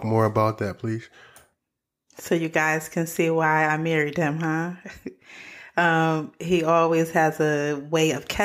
more about that, please? So you guys can see why I married him, huh? um, he always has a way of